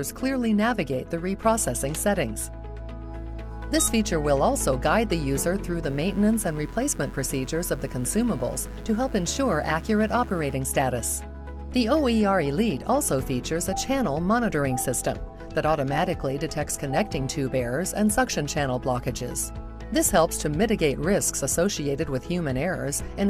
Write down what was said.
clearly navigate the reprocessing settings. This feature will also guide the user through the maintenance and replacement procedures of the consumables to help ensure accurate operating status. The OER Elite also features a channel monitoring system that automatically detects connecting tube errors and suction channel blockages. This helps to mitigate risks associated with human errors and